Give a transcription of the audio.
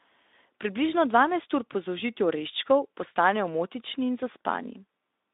Približno dvanajst ur po zaužitju oreščkov postanejo omotični in zaspani.